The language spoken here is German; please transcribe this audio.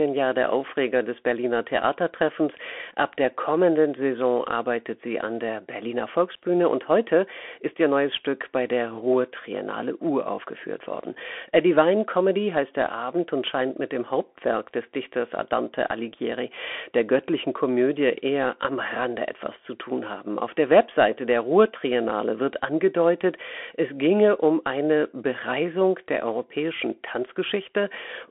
Jahr der Aufreger des Berliner Theatertreffens. Ab der kommenden Saison arbeitet sie an der Berliner Volksbühne und heute ist ihr neues Stück bei der Ruhr-Triennale uraufgeführt worden. A Divine Comedy heißt der Abend und scheint mit dem Hauptwerk des Dichters Adante Alighieri, der göttlichen Komödie, eher am Rande etwas zu tun haben. Auf der Webseite der Ruhr-Triennale wird angedeutet, es ginge um eine Bereisung der europäischen Tanzgeschichte